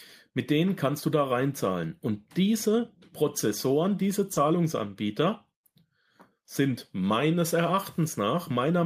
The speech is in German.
Mit denen kannst du da reinzahlen. Und diese Prozessoren, diese Zahlungsanbieter sind meines Erachtens nach, meiner